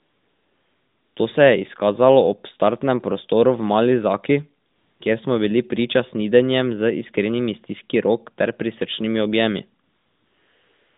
To se je izkazalo ob startnem prostoru v Mali Zaki, kjer smo bili priča snidenjem z iskrenimi stiski rok ter prisrčnimi objemi.